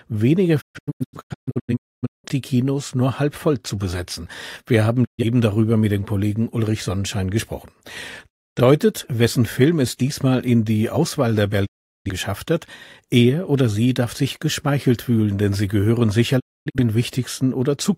weniger Filme ins Programm zu nehmen und die Kinos nur halb voll zu besetzen. Wir haben eben darüber mit dem Kollegen Ulrich Sonnenschein gesprochen. bedeutet, wessen Film es diesmal in die Auswahl der Berlinale geschafft hat, er oder sie darf sich gespeichelt fühlen, denn sie gehören sicherlich zu den wichtigsten oder